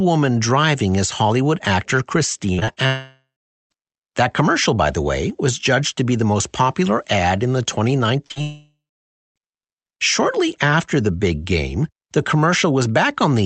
woman driving is Hollywood actor Christina That commercial, by the way, was judged to be the most popular ad in the 2019 Shortly after the big game, the commercial was back on